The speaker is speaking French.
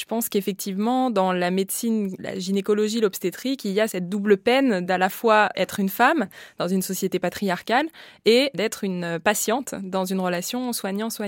pense qu'effectivement, dans la médecine, la gynécologie, l'obstétrique, il y a cette double peine d'à la fois être une femme dans une société patriarcale et d'être une patiente dans une relation soignant-soignée